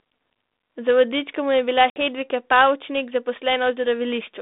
Za vodičko mu je bila Hedvika Pavčnik, zaposlena v zdravilišču.